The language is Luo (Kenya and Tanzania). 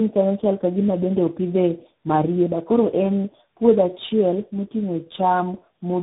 kanyo chalo ka gima opideh marieba, koro en puodho achiel, motingó cham